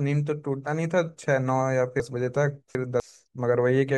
नींद तो टूटता नहीं था छः नौ या फिर दस बजे तक मगर वही है कि